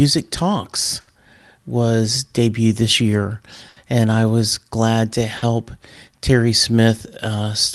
Music Talks was debuted this year, and I was glad to help Terry Smith uh, start